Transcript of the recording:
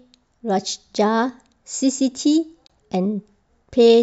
Rajah C C T and Peh